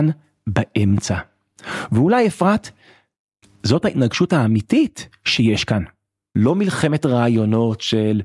באמצע. ואולי אפרת, זאת ההתנגשות האמיתית שיש כאן. לא מלחמת רעיונות של